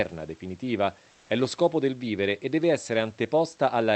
definitiva, è lo scopo del vivere e deve essere anteposta alla